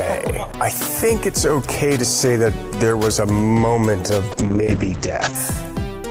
I think it's okay to say that there was a moment of maybe death.